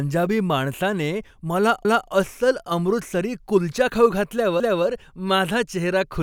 पंजाबी माणसाने मला अस्सल अमृतसरी कुलचा खाऊ घातल्यावर माझा चेहरा